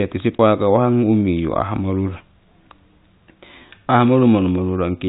sipakawah ummiyu ahmorurong ahmorumo nomorurong